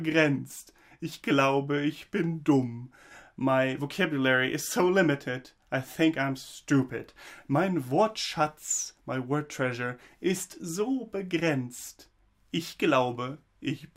begrenzt. Ich glaube, ich bin dumm. My vocabulary is so limited. I think I'm stupid. Mein Wortschatz, my word treasure, ist so begrenzt. Ich glaube, Ich